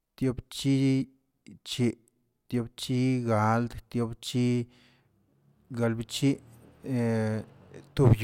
tyopchiche, tyopchigald, tyopchigalbichiꞌ,